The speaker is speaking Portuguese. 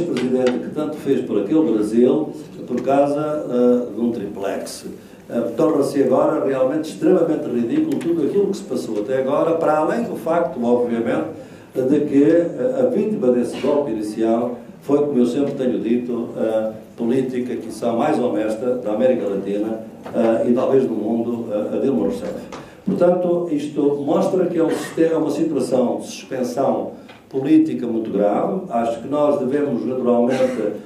ex-presidente que tanto fez por aquele Brasil por causa uh, de um triplex. Uh, Torna-se agora realmente extremamente ridículo tudo aquilo que se passou até agora, para além do facto, obviamente, de que ah, a vítima desse golpe inicial foi, como eu sempre tenho dito, a política que está mais honesta da América Latina e talvez do mundo, a Dilma Rousseff. Portanto, isto mostra que é, é uma situação de suspensão política muito grave. Acho que nós devemos, naturalmente,